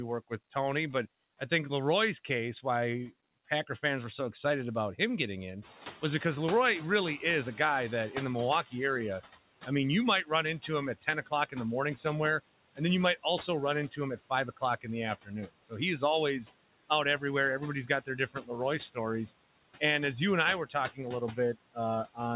work with Tony, but I think Leroy's case why Packer fans were so excited about him getting in was because Leroy really is a guy that in the Milwaukee area, I mean, you might run into him at 10 o'clock in the morning somewhere, and then you might also run into him at 5 o'clock in the afternoon. So he is always out everywhere. Everybody's got their different Leroy stories. And as you and I were talking a little bit uh, on